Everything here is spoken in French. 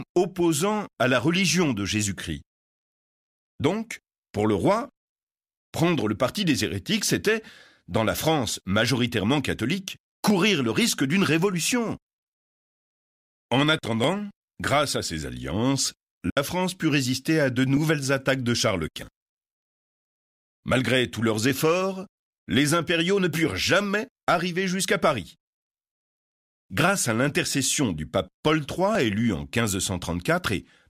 opposants à la religion de Jésus-Christ. Donc, pour le roi, prendre le parti des hérétiques, c'était, dans la France majoritairement catholique, courir le risque d'une révolution. En attendant, grâce à ses alliances, la France put résister à de nouvelles attaques de Charles Quint. Malgré tous leurs efforts, les impériaux ne purent jamais arriver jusqu'à Paris. Grâce à l'intercession du pape Paul III, élu en 1534 et